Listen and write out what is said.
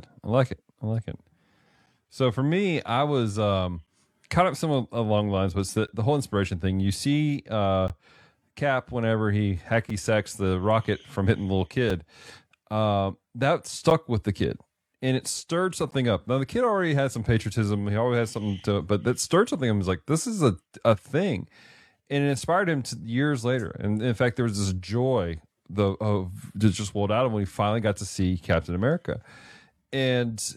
I like it. I like it. So for me, I was um caught up some along the lines, but the, the, whole inspiration thing. You see uh, Cap whenever he hacky sacks the rocket from hitting the little kid. Uh, that stuck with the kid and it stirred something up. Now the kid already had some patriotism; he always had something to, but that stirred something. I was like, "This is a a thing," and it inspired him to years later. And in fact, there was this joy the of just rolled out of when he finally got to see Captain America and